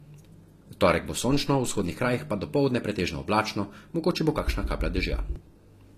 V torek bo sončno, v vzhodnih krajih pa dopoldne pretežno oblačno, mogoča bo kakšna kaplja dežja.